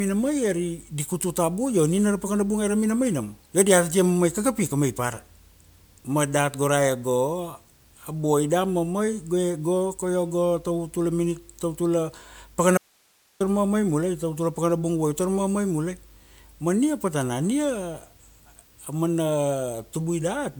minamai ari di kutu tabu io nina ra pakana bung ai ra minamai nam. io diata tia mamai kakapika ma i par. ma daat go ra eh go a buai da mamai goi goko iogo tautula minute tautula pakanabung tar mamai mulai tautula pakanabung vuai utar mamai mulai. ma ania patana nia amana tubui dat